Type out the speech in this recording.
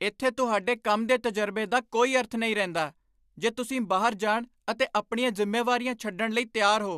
ਇੱਥੇ ਤੁਹਾਡੇ ਕੰਮ ਦੇ ਤਜਰਬੇ ਦਾ ਕੋਈ ਅਰਥ ਨਹੀਂ ਰਹਿੰਦਾ ਜੇ ਤੁਸੀਂ ਬਾਹਰ ਜਾਣ ਅਤੇ ਆਪਣੀਆਂ ਜ਼ਿੰਮੇਵਾਰੀਆਂ ਛੱਡਣ ਲਈ ਤਿਆਰ ਹੋ।